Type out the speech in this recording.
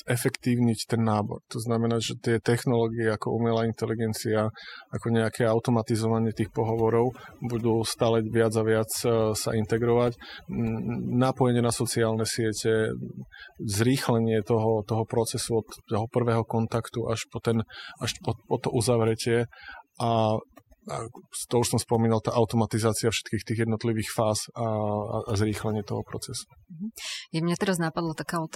zefektívniť ten nábor. To znamená, že tie technológie ako umelá inteligencia, ako nejaké automatizovanie tých pohovorov budú stále viac a viac e, sa integrovať. Napojenie na sociálne siete, zrýchlenie toho, toho procesu od toho prvého kontaktu až po, ten, až po, po to uzavretie a to už som spomínal, tá automatizácia všetkých tých jednotlivých fáz a, a, zrýchlenie toho procesu. Mhm. Je mňa teraz napadla taká